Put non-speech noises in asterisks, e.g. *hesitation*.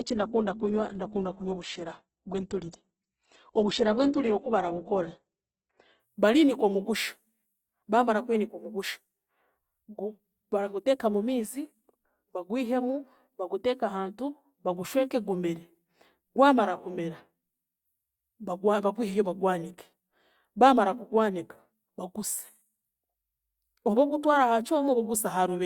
ekindakunda kunywa, ndakunda kunywa obushera bw'enturire. Obushera bw'enturire oku barabukora; bariinika omugusha, baamara kwinika omugusha *hesitation* baraguteeka mu miizi, bagwihemu baguteeka ahantu, bagushweke gumere, gwamara kumera bagwa bagwiheyo bagwanike. Baamara kugwanika baguse. Oba ogutwara aha kyoma oba ogusa aha